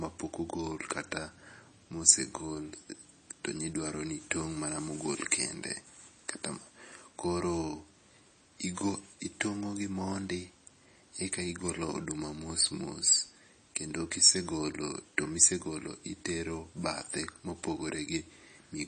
mapok ogol kata mosegol to nidwaro ni itong' mana mosegol kende, koro itong'ogi mondi eka igolo oduma mos mos kendo kisegolo to misegolo itero bathekuma opogore gi